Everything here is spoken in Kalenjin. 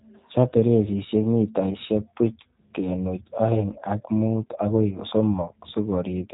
Chob beresisiek mitaisiekbuch kenuch oengek ak mut agoi somok sikorib